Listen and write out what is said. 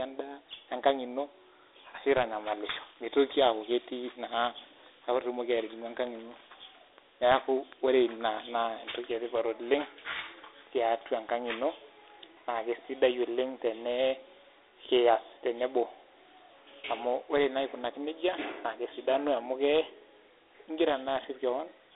en'daa enkang iino arashu aitanyamalisho meitoki aaku ketii naa. Niaku oore iina naa enbaye sidai oleng tiatua enkang' iino naa kesidai oleng tenekias tenebo amuu oore naa aikunaki nejia naa kesidanu amuu kiaku naa igira arip keon